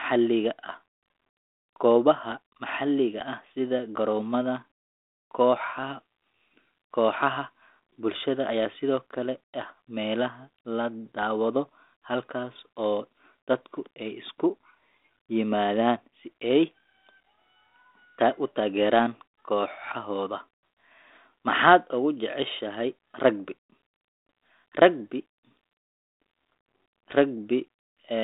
maxalliga ahGoobaha maxalliga ah sida garoomada kooxaha bulshada ayaa sidoo kale ah meelaha la daawado, halkaas oo dadku ay isugu yimaadaan si ay u taageeraan kooxahooda. Maxaad Ugu Jeceshahay Rugby? Rugby-da waxaan u jeclahay dhowr